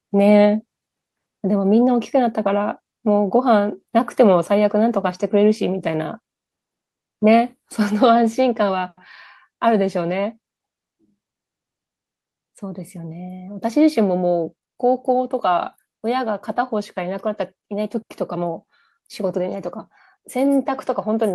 ねえ。でもみんな大きくなったから、もうご飯なくても最悪なんとかしてくれるし、みたいな。ね。その安心感はあるでしょうね。そうですよね。私自身ももう高校とか親が片方しかいなくなった、いない時とかも仕事でいないとか、洗濯とか本当に